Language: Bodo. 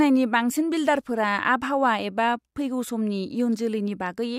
चेन्नाईनि बांसिन बिल्डारफोरा आबहावा एबा फैगौ समनि इयुन जोलैनि बागै